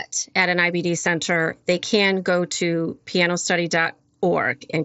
at an IBD center, they can go to pianostudy.org and